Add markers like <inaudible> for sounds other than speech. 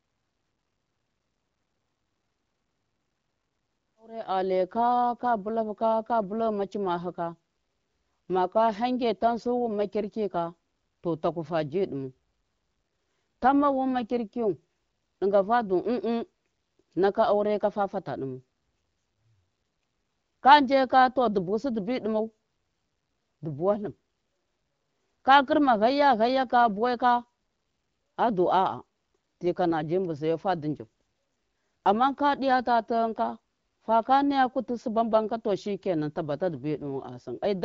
<noise> to tamsa abuse aure a laika ka bula fuka ka bula fu fimahi ka maka hange tansu wunma kir ki ka to taku fabi dumau tam wun makirkiyu naka lire ka fa fata dumau kajeka du busu dubi dumau du buwa lum ka kirma hay heya ka bu wai ka fadu a a tika naji buzayau fadi jau amma kadiya ta tonka fakanaya ku tisuba banka to shikenan ta bata dibi ɗumau asim ai